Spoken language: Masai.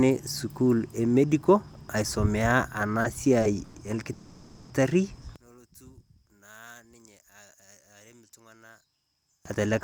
sukuul emedical aitumiya ena siai olkitarri nelotu naa ninye arem iltung'anak tele